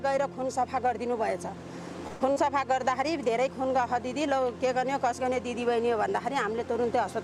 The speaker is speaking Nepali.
गएर खुन सफा गरिदिनु भएछ खुन सफा गर्दाखेरि धेरै खुन गह दिदी ल के गर्ने हो कस गर्ने दिदी बहिनी हो भन्दाखेरि हामीले तुरुन्तै अस्पताल